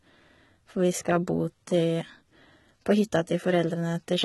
For vi skal bo ti på hytta til foreldrene til